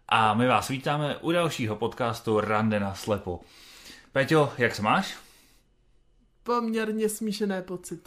A my vás vítáme u dalšího podcastu Rande na slepo. Peťo, jak se máš? Poměrně smíšené pocity.